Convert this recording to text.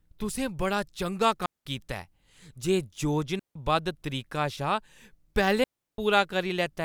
तुसें बड़ा चंगा कीता ऐ ते योजनाबद्ध तरीका शा पैह्‌लें पूरा करी लैता